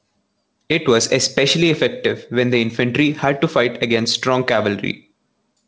It was especially effective when the infantry had to fight against strong cavalry.